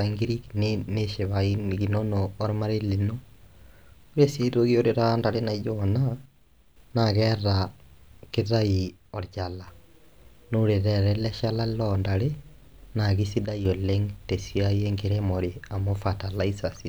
nkirik nishipakinono ormarei lino mesi ore oshi tata ntare naijo kuna na keeta kitaubolchala naore eleshala lontare na kesidai tesiai enkiremore amu fertiliser